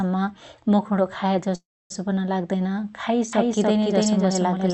सम्म मुखुणो खाया जसो पन लाग्दैन । खाई सक्कीदैनै जसो मलाई लाग्दो छ ।